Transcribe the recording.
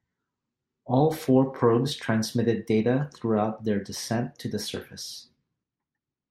All four probes transmitted data throughout their descent to the surface.